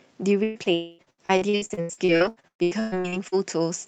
during play ideas and skills become meaningful tools